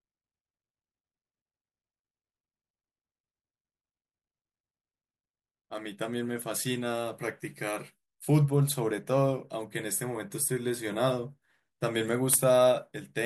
A mí también me fascina practicar fútbol, sobre todo, aunque en este momento estoy lesionado. También me gusta el